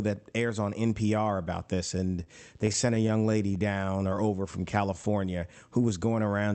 that airs on NPR about this, and they sent a young lady down or over from California who was going around